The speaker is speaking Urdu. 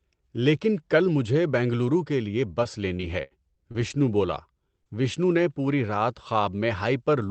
لیکن کل مجھے بنگلورو کے لیے بس لینی ہے، وشنو بولا۔ وشنو نے پوری رات خواب میں ہائپر